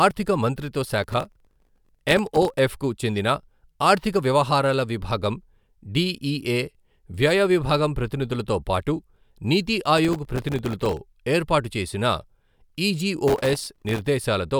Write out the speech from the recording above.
ఆర్థిక మంత్రిత్వ శాఖ ఎంఒఎఫ్కు చెందిన ఆర్థిక వ్యవహారాల విభాగం డిఇఎ, వ్యయ విభాగం ప్రతినిధులతో పాటు నీతి ఆయోగ్ ప్రతినిధులతో ఏర్పాటు చేసిన ఇజిఒఎస్ నిర్దేశాలతో,